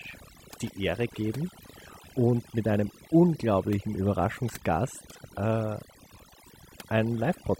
die Ehre geben und mit einem unglaublichen Überraschungsgast äh, einen Live-Podcast